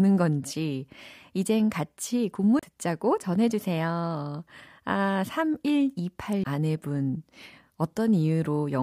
건지 이젠 같이 굿모닝 듣자고 전해주세요. 아, 3128님 아내분 어떤 이유로 영어